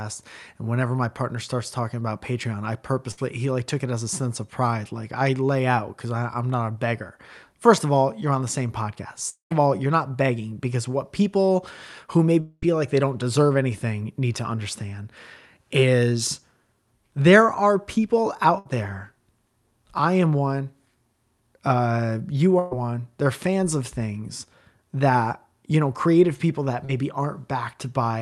and whenever my partner starts talking about Patreon, I purposely he like took it as a sense of pride. Like I lay out because I'm not a beggar. First of all, you're on the same podcast. Second of all, you're not begging because what people who maybe feel like they don't deserve anything need to understand is there are people out there. I am one. Uh, you are one. They're fans of things that, you know, creative people that maybe aren't backed by